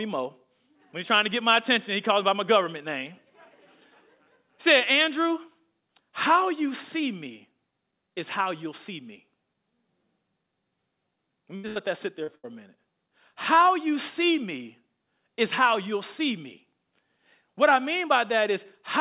Mo. When He's trying to get my attention, He calls by my government name. He said, Andrew, how you see me is how you'll see me. Let me just let that sit there for a minute. How you see me is how you'll see me. What I mean by that is how